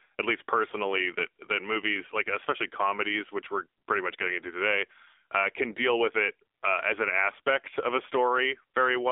at least personally that that movies like especially comedies which we're pretty much getting into today uh, can deal with it uh, as an aspect of a story very